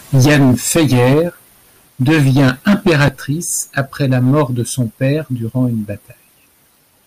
Yen Feier devient impératrice après la mort de son père durant une bataille.